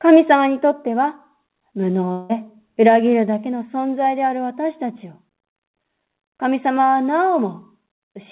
神様にとっては無能で裏切るだけの存在である私たちを、神様はなおも